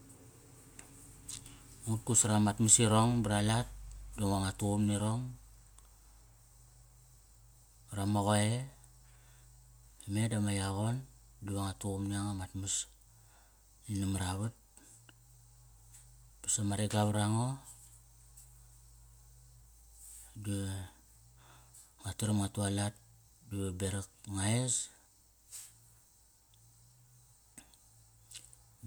Ngut kut sara mat mas irong bralat dava ngua tuqum nirong. Vra ma qoe me da ma yaqon diva ngua tuqum ni yanga mat mas namar avat. Pasama rega vra ngo di nga taram ngua tu alat diva berak ngua es,